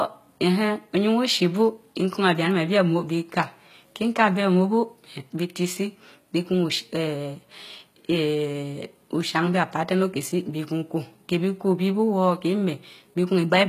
eenhen! oyun oshi bu niku abianima bi amo bika, Kinka beé amo bu, bi tisi nku osh ecchin! Oshar si qpaa O ke si bi kun ko, ke bi kobi by woor ki me, bi hun libible